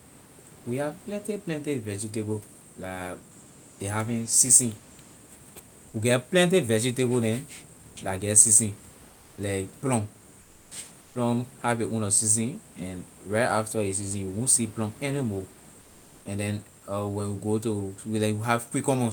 We have plenty plenty vegetabe la ley having season we get plenty vegetable neh la get season like plum. plum have a owner season and right after ley season you won't see plum anymore and then when we go to we like have cucumber